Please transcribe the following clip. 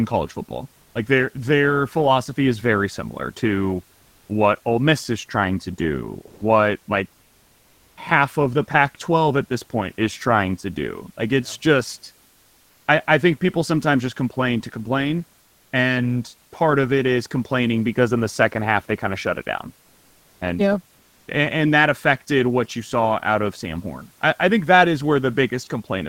in college football. Like their their philosophy is very similar to what Ole Miss is trying to do, what like half of the Pac-12 at this point is trying to do. Like it's yeah. just, I I think people sometimes just complain to complain and part of it is complaining because in the second half they kind of shut it down, and yeah, and, and that affected what you saw out of Sam Horn. I, I think that is where the biggest complaint